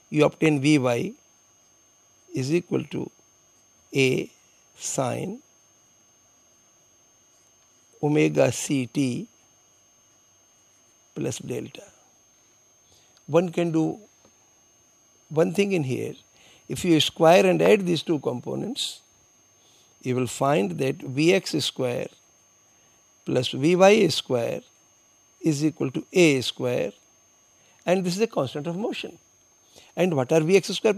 you obtain Vy is equal to A sine omega Ct plus delta. One can do one thing in here. If you square and add these two components, you will find that Vx square plus Vy square is equal to A square and this is a constant of motion. And what are Vx square